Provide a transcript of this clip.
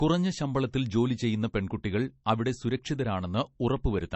കുറഞ്ഞ ശമ്പളത്തിൽ ജോലി ചെയ്യുന്ന പെൺകുട്ടികൾ അവിടെ സുരക്ഷിതരാണെന്ന് ഉറപ്പു വരുത്തണം